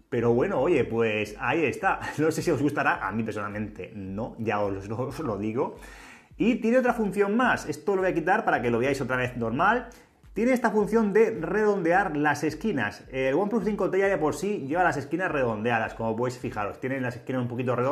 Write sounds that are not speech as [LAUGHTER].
Pero bueno, oye, pues ahí está. [LAUGHS] No sé si os gustará, a mí personalmente no, ya os lo, lo digo. Y tiene otra función más. Esto lo voy a quitar para que lo veáis otra vez normal. Tiene esta función de redondear las esquinas. El OnePlus 5T ya por sí lleva las esquinas redondeadas, como podéis fijaros. tienen las esquinas un poquito